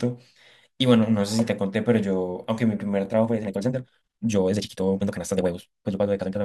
Y bueno, no sé si te conté, pero yo, aunque mi primer trabajo fue en el call center, yo desde chiquito vendo canastas de huevos. Pues yo paso de casa en casa